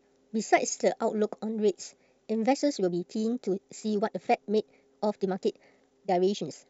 besides the outlook on rates investors will be keen to see what the fed made of the market gyrations